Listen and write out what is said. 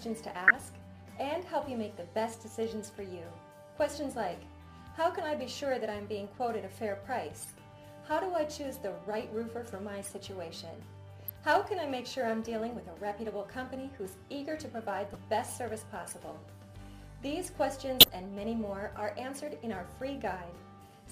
to ask and help you make the best decisions for you. Questions like, how can I be sure that I'm being quoted a fair price? How do I choose the right roofer for my situation? How can I make sure I'm dealing with a reputable company who's eager to provide the best service possible? These questions and many more are answered in our free guide.